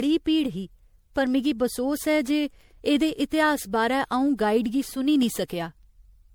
बड़ी भीड़ ही पर मिगी बसोस ऐ जे एह्दे इतिहास बारै अऊं गाइड गी सुनी निं सकेआ ।